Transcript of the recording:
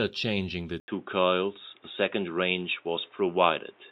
interchanging the two coils a second range was provided.